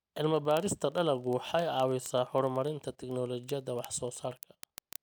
Cilmi-baarista dalaggu waxay caawisaa horumarinta tignoolajiyada wax-soo-saarka.